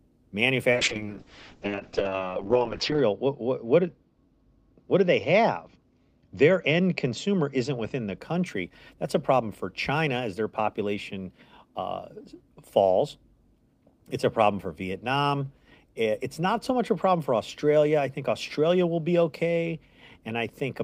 manufacturing that uh, raw material? What what what what do they have? Their end consumer isn't within the country. That's a problem for China as their population uh, falls. It's a problem for Vietnam. It's not so much a problem for Australia. I think Australia will be okay. And I think